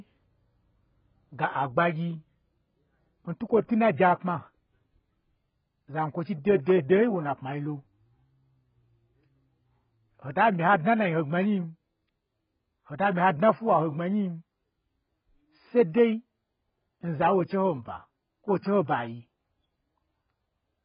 ga agbagyi n twukwo twu nnaje apma, zankwochi doho doho dohoyi wona pmai lo, hota myi ha dna n nanyi n hoi gbmanyi i yin, hota myi ha dna n fwuwa n ho gbmanyi yin, saide n zayi n wo che ho nba, nwo che ho bayi,